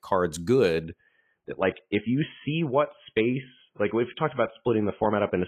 cards good that like if you see what space like we've talked about splitting the format up into